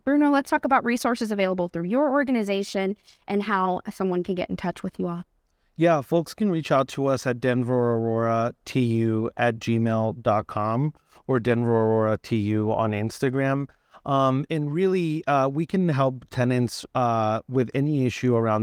bruno let's talk about resources available through your organization and how someone can get in touch with you all yeah folks can reach out to us at denveraurora.tu at gmail.com or denveraurora.tu on instagram um, and really, uh, we can help tenants uh, with any issue around